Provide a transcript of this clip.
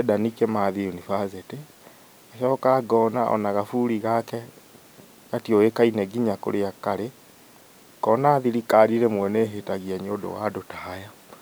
Dedan Kimathi University, ngacoka ngona ona gaburi gake gatiũyĩkaine nginya kũrĩa karĩ, ngona thirikari rĩmwe nĩ ĩhĩtagia nĩ ũndũ wandũ taya,